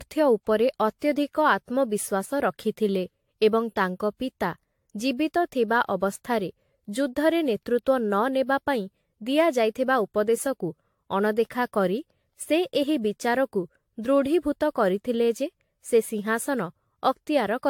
ଉପରେ ଅତ୍ୟଧିକ ଆତ୍ମବିଶ୍ୱାସ ରଖିଥିଲେ, ଏବଂ ତାଙ୍କ ପିତା ଜୀବିତ ଥିବା ଅବସ୍ଥାରେ ଯୁଦ୍ଧରେ ନେତୃତ୍ୱ ନନେବା ପାଇଁ ଦିଆଯାଇଥିବା ଉପଦେଶକୁ ଅଣଦେଖା କରି ସେ, ଏହି ବିଚାରକୁ ଦୃଢ଼ୀଭୂତ କରିଥିଲେ ଯେ, ସେ ସିଂହାସନ ଅକ୍ତିଆର